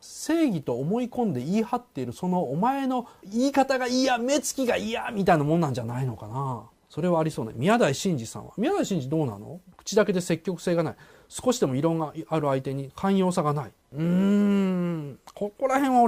正義と思い込んで言い張っているそのお前の言い方が嫌目つきが嫌みたいなもんなんじゃないのかなそれはありそうね宮台真司さんは宮台真司どうなの口だけで積極性がない少しでも異論がある相手に寛容さがないうーんここら辺は